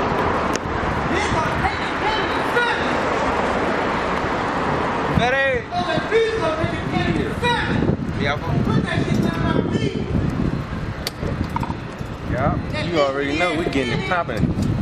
Better. Yeah. You already know we getting it popping.